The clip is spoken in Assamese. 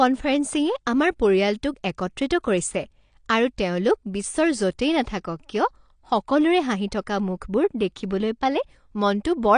কনফাৰেন্সিঙে আমাৰ পৰিয়ালটোক একত্ৰিত কৰিছে আৰু তেওঁলোক বিশ্বৰ য'তেই নাথাকক কিয় সকলোৰে হাঁহি থকা মুখবোৰ দেখিবলৈ পালে মনটো বৰ